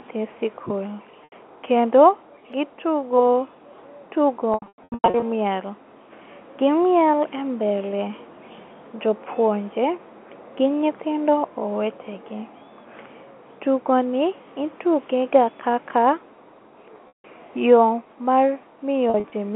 nyithi skul. Kendo gi tugo tugo mar miel. Gi miel embele jopuonje gi nyithindo owetegi. Tugoni itugega kaka yo mar miyo ji